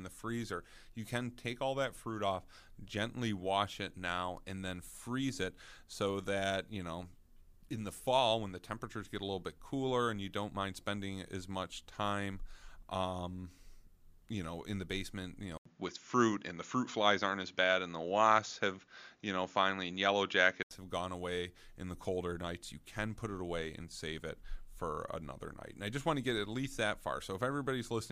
the freezer you can take all that fruit off gently wash it now and then freeze it so that you know in the fall when the temperatures get a little bit cooler and you don't mind spending as much time um, you know, in the basement, you know, with fruit, and the fruit flies aren't as bad, and the wasps have, you know, finally, and yellow jackets have gone away in the colder nights. You can put it away and save it for another night. And I just want to get at least that far. So if everybody's listening,